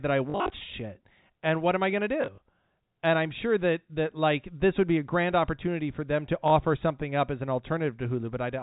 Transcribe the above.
that I watch shit, and what am I gonna do?" And I'm sure that that like this would be a grand opportunity for them to offer something up as an alternative to Hulu, but I,